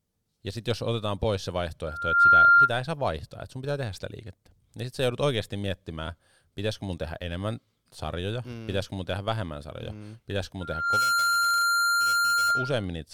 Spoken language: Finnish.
ja sitten jos otetaan pois se vaihtoehto, että sitä, sitä ei saa vaihtaa, että sun pitää tehdä sitä liikettä, niin sitten sä joudut oikeasti miettimään, pitäisikö mun tehdä enemmän sarjoja, mm. pitäisikö mun tehdä vähemmän sarjoja, mm. pitäisikö mun tehdä kovempaa ne sarjat, pitäisikö mun tehdä useammin niitä